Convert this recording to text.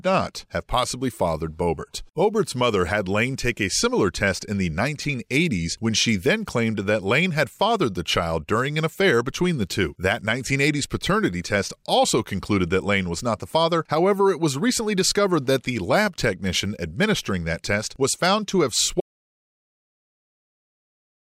not have possibly fathered Boebert. Boebert's mother had Lane take a similar test in the 1980s when she then claimed that Lane had fathered the child during an affair between the two. That 1980s paternity test also concluded that Lane was was not the father. However, it was recently discovered that the lab technician administering that test was found to have swapped after